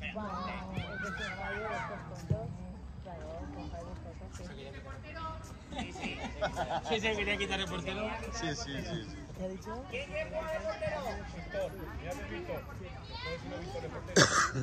Sí, sí, quería quitar el portero. Sí, sí, sí. ¿Qué ha dicho? ¿Quién quiere poner el portero? Víctor, ya me Víctor. Víctor el portero.